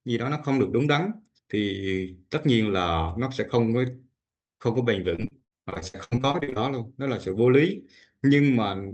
gì đó nó không được đúng đắn thì tất nhiên là nó sẽ không có không có bền vững hoặc là sẽ không có điều đó luôn đó là sự vô lý nhưng mà